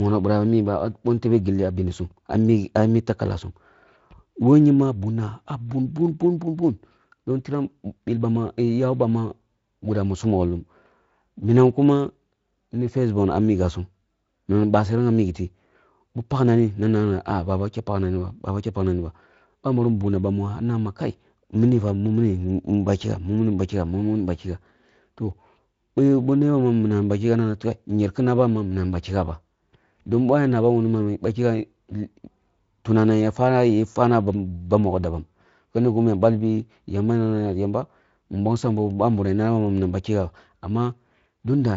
Monoh mi ba beni tebe gilli a beminsum ah mi takalasum woh kyemba ah bunna ah bun bun bun bun nayo tiram bil bamma yah woh bamma murya musukmogolum minam kuma ni first bon ah mijasam, minam ni basereng ah migiti, bi pak na mini na nah mah baba, di pak na miniba baba ne pak naminiba. Babirìm bunna bami ya ma mamin mummuni ni ba kiga mummuni ba kiga mummuni bakiga mibakiga toh, boh nebom ma minam ni ba kiga na nah ma toh, yereh ki nah me minam ni ba kighaba dun ba nabam ma minam ba kígha tunanam ya fana a bambikyang dabam. Kene gimi yana nanabi yamba na yemba mbongsambo babīrim ya nama ya ko kigha amma tun da